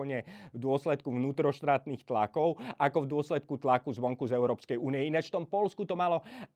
v dôsledku vnútroštátnych tlakov, ako v dôsledku tlaku zvonku z Európskej únie. Ináč v tom Polsku to malo